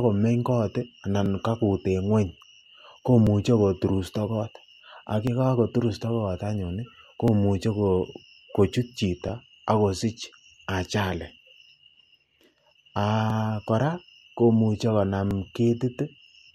kokomeny koot anan kakuut en ngweny komuche koturusto koot ak yekokoturto koot anyun komuche kochut chito ak kosich ajali, kora komuche konam ketitab